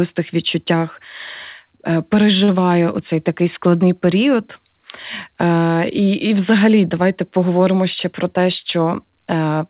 особистих відчуттях? Е, переживає оцей такий складний період. Е, і, І, взагалі, давайте поговоримо ще про те, що е,